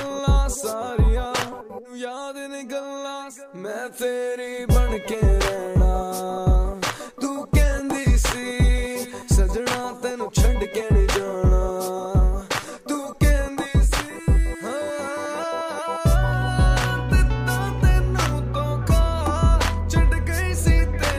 ਗੱਲਾਂ ਮੈਂ ਤੇਰੀ ਬਣ ਕੇ ਰਹਿਣਾ ਤੂੰ ਕਹਿੰਦੀ ਸੀ ਸਜਣਾ ਤੈਨੂੰ ਛੱਡ ਕੇ ਨਹੀਂ